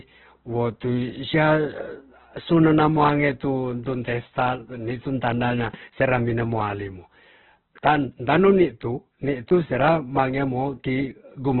natiwotu isya su nena mo ange tu tunte sta nitun tan dana sera mine moali mo tan tanu nitu nitu sera mangemo ti